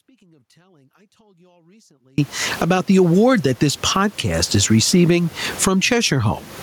about the award that this podcast is receiving from Cheshire Home.